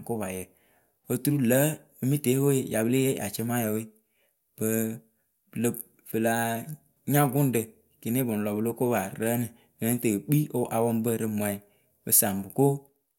kopa yǝ oturu lǝ̌ emǝteepwe ya pɨ lée yee acʊmayǝ we pɨ pɨlǝ pɨla nya gʊŋɖǝ kiniŋ pɨŋ lɔ pɨlo kopa rɨ rǝnɨ pɨ lɨŋ tɨ pɨ kpii apɔŋpǝ rɨ mɔɛ pɨ saŋ pɨ ko